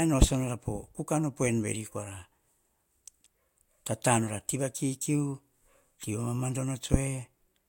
vosonora po kukano poen veri kora. Tata nora tivakikiu, tiva mamandono tsue,